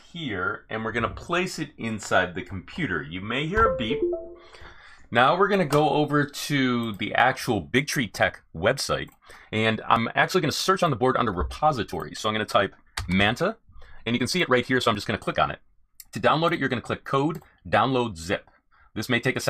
here, and we're going to place it inside the computer. You may hear a beep. Now we're going to go over to the actual BigTreeTech website, and I'm actually going to search on the board under repositories. So I'm going to type Manta, and you can see it right here, so I'm just going to click on it. To download it, you're going to click Code, Download Zip. This may take a second